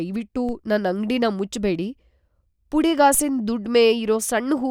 ದಯ್ವಿಟ್ಟು ನನ್ ಅಂಗ್ಡಿನ ಮುಚ್ಬೇಡಿ. ಪುಡಿಗಾಸಿನ್ ದುಡ್ಮೆ ಇರೋ ಸಣ್ಣ